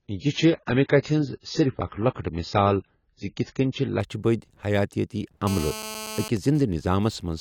یہِ چھےٚ امہِ کَتھِ ہِنٛز صِرِف اَکھ لۄکٕٹ مِثال زِ کِتھ کٔنۍ چھِ لَچھِ بٔدۍ حیاتٲتی عملہٕ أکِس زِنٛدٕ نِظامس منٛز